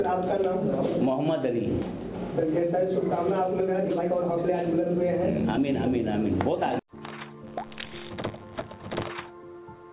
रहो मोहम्मद अली सर ढेर सारी शुभकामनाएं आप लोग हैं भाई और हौसले आज बुलंद हुए हैं आमीन आमीन आमीन बहुत आगे